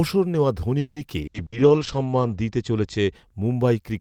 অবসর নেওয়া ধোনিকে এই বিরল সম্মান দিতে চলেছে মুম্বই ক্রিকেট